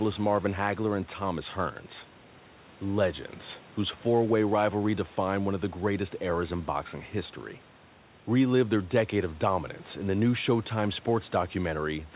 Marvin Hagler, and Thomas Hearns. Legends, whose four way rivalry defined one of the greatest eras in boxing history. Relive their decade of dominance in the new Showtime sports documentary,